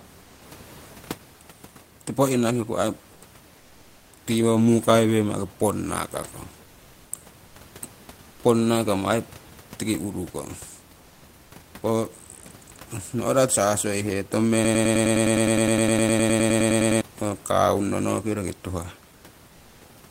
topo ye tee owo mukia wengmo yaki ponna kakong, ponna kamo ai tiki urukong impah ho no'ra sasoihetong meng ho cowunno noki roki tuhah.